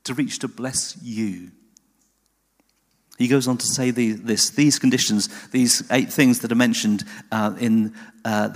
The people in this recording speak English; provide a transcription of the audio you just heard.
to reach to bless you. He goes on to say the, this these conditions, these eight things that are mentioned uh, in uh, the